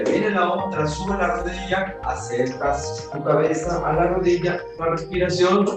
Viene la otra, sube la rodilla, acercas tu cabeza a la rodilla, la respiración,